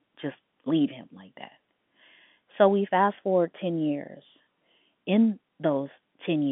just leave him like that. So we fast forward 10 years. In those 10